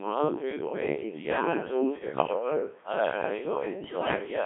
تمام فلموں میں انڈیانا جونس کے طور پر اداکاری کو انجوائے کیا۔